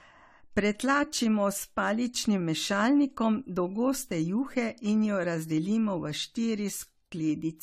Pretlačimo s paličnim mešalnikom do goste juhe in jo razdelimo v štiri skledice.